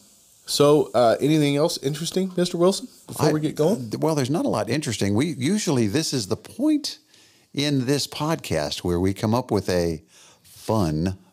so, uh, anything else interesting, Mr. Wilson, before I, we get going? well, there's not a lot interesting. We usually this is the point in this podcast where we come up with a fun